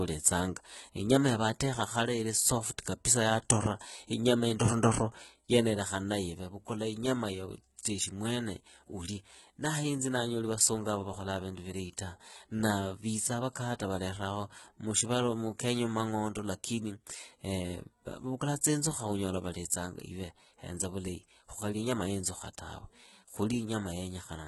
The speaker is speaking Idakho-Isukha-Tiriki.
yuulitsanga. Inyama ya vatekha khale ili soft yatora, inyama indorondoro yeneyo lekhana nayo ive vukula inyama yuuteshi mwene uli. Ndahenzi ndanyoli vasungu yava vakholaa vindu vilahi tawe. na vitsaa vakata valeraa mukenyaumu mang'ondo lakini vavukula tsinzukha unyola valitsanga. Henza vulahi ukhalia inyama yiinzukha tawe khuli inyama yenyekhanga